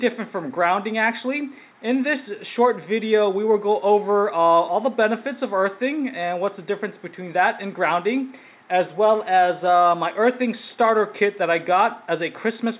different from grounding actually. In this short video, we will go over uh, all the benefits of earthing and what's the difference between that and grounding as well as uh, my earthing starter kit that I got as a Christmas